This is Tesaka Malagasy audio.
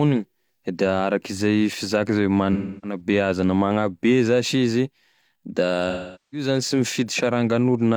de arak'izay fizaka zay hoe mmagn- fagnabeazana magnabe zash izy da zany sy mifidy sarangan'olo na